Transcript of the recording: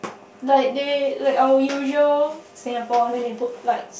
like they like our usual Singapore then they put like